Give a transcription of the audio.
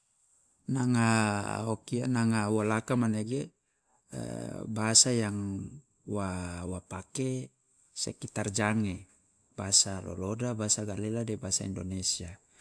Nanga o kia nanga wolaka manege bahasa yang wa wa pake sekitar jange, bahasa loloda, bahasa galela de bahasa indonesia